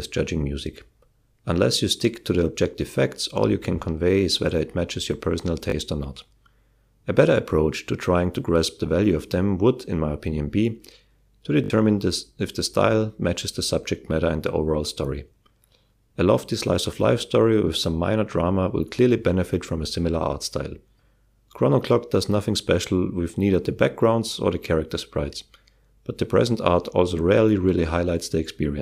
as judging music. Unless you stick to the objective facts, all you can convey is whether it matches your personal taste or not. A better approach to trying to grasp the value of them would, in my opinion, be to determine this, if the style matches the subject matter and the overall story. A lofty slice of life story with some minor drama will clearly benefit from a similar art style. Chronoclock does nothing special with neither the backgrounds or the character sprites but the present art also rarely really highlights the experience.